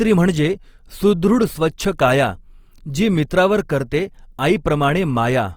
म्हणजे सुदृढ स्वच्छ काया, जि मित्रावर करते आईप्रमाणे माया